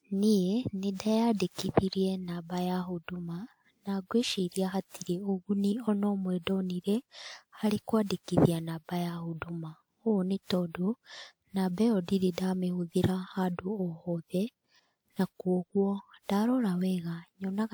Niĩ nĩndeyandĩkithirie namba ya chuduma na ngwĩciria hatirĩ ũguni ona ũmwe ndonire harĩ kwandĩkithia namba ya chuduma. Ũũ nĩ tondũ namba ĩyo ndirĩ ndamĩhũthira handũ o hothe na kuũguo ndarora wega nyonaga